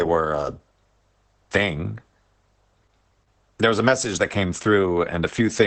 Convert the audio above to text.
were a thing. There was a message that came through, and a few